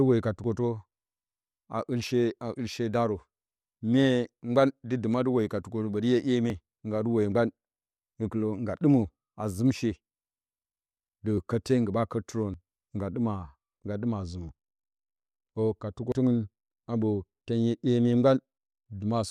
woyəka tukəkə a ulabe a ulshedarə mye ngban de dɨma dɨ woyi ka tukətə ɓoti hye hyeme ngadɨ woyo gban zəkəjə nga ɗimə a zimshe dɨ kətte ngɨɓa kəttɨrən nga dɨma nga dɨma zimə o ka tukəttung aɓo tən hye hyeme gban dumasərən